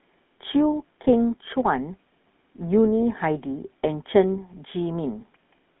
Chew Kheng Chuan Yuni Hadi and Chen Zhiming